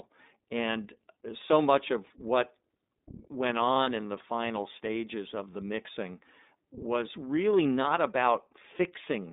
and so much of what went on in the final stages of the mixing was really not about fixing